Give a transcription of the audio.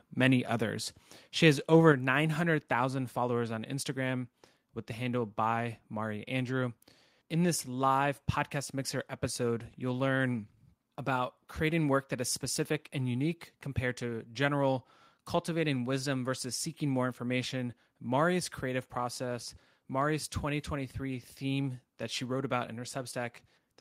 many others. She has over 900,000 followers on Instagram with the handle by Mari Andrew. In this live podcast mixer episode, you'll learn about creating work that is specific and unique compared to general Cultivating Wisdom versus Seeking More Information, Mari's creative process, Mari's 2023 theme that she wrote about in her Substack,